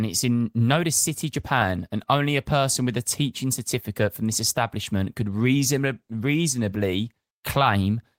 it's in Noda City, Japan. And only a person with a teaching certificate from this establishment could reasonably claim